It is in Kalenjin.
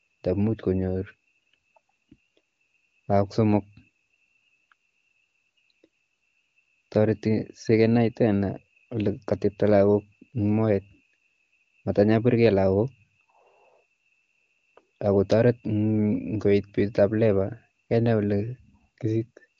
anan imuch konyor look somok, toreti sikenai tena olekotepto lokok en moet atanyokorbike lokok akotoret koit betutab labour kenai olee